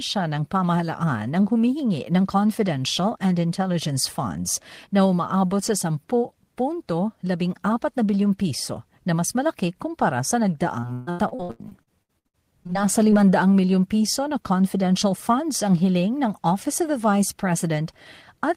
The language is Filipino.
ng pamahalaan ang humihingi ng confidential and intelligence funds na umaabot sa 10.14 na bilyong piso na mas malaki kumpara sa nagdaang mga taon. Nasa 500 milyong piso na confidential funds ang hiling ng Office of the Vice President at